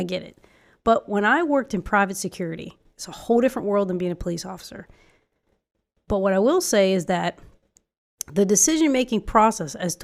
get it. But when I worked in private security, it's a whole different world than being a police officer. But what I will say is that the decision making process as to